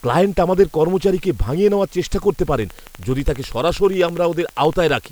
Client আমাদের কর্মচারীকে ভাঙিয়ে নেওয়ার চেষ্টা করতে পারেন, যদি তাকে সরাসরি আমরা ওঁদের আওতায় রাখি।